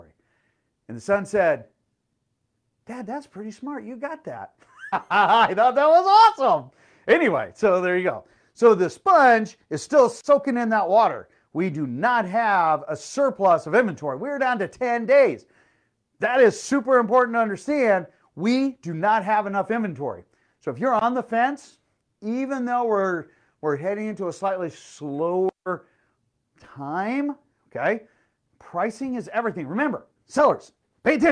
And the son said, Dad, that's pretty smart. You got that. I thought that was awesome. Anyway, so there you go. So the sponge is still soaking in that water. We do not have a surplus of inventory. We're down to 10 days. That is super important to understand. We do not have enough inventory. So if you're on the fence, even though we're we're heading into a slightly slower time, okay? Pricing is everything. Remember, sellers, pay